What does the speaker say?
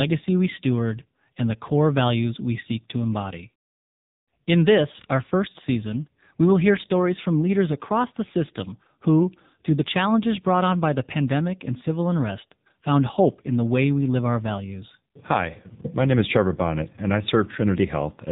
legacy we steward, and the core values we seek to embody. In this, our first season, we will hear stories from leaders across the system who, through the challenges brought on by the pandemic and civil unrest, found hope in the way we live our values. Hi, my name is Trevor Bonnet, and I serve Trinity Health